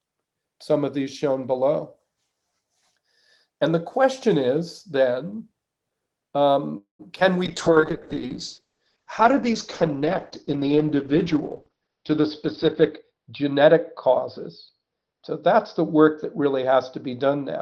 some of these shown below. And the question is then, um, can we target these? How do these connect in the individual to the specific genetic causes. So that's the work that really has to be done now,